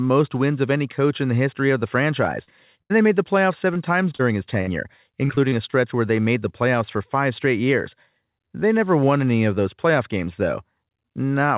most wins of any coach in the history of the franchise, and they made the playoffs seven times during his tenure, including a stretch where they made the playoffs for five straight years. They never won any of those playoff games, though. Not